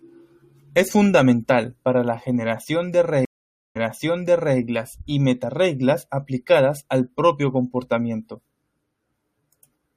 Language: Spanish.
Es fundamental para la generación de reglas y meta-reglas aplicadas al propio comportamiento.